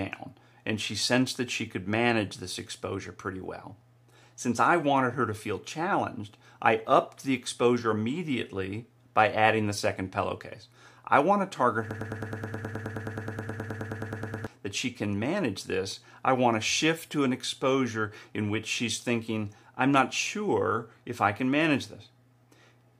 down, and she sensed that she could manage this exposure pretty well. Since I wanted her to feel challenged, I upped the exposure immediately by adding the second pillowcase. I want to target her that she can manage this, I want to shift to an exposure in which she's thinking, I'm not sure if I can manage this.